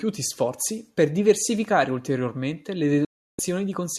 sforzi per diversificare ulteriormente le denominazioni di